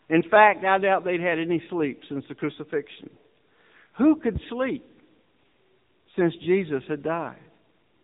In fact, I doubt they'd had any sleep since the crucifixion. Who could sleep since Jesus had died?